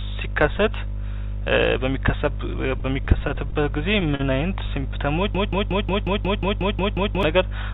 ሲከሰት በሚከሰትበት ጊዜ ምን አይነት ሲምፕተሞች ነገር